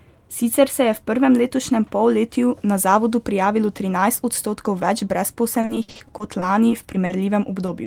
Sicer se je v prvem letošnjem polletju na zavodu prijavilo trinajst odstotkov več brezposelnih kot lani v primerljivem obdobju.